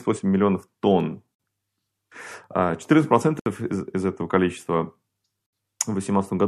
78 миллионов тонн. 14% а, из, из этого количества в 2018